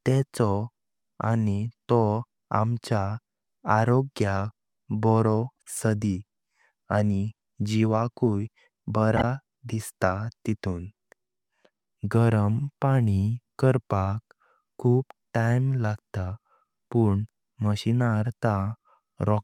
तेचो आणी तोह आमच्या आरोग्याक बारो सदी आणि जीवकाय बारा दिसता तेथून। गरम पाणी करपाक खूप टाइम लागतां पण मचिनार तां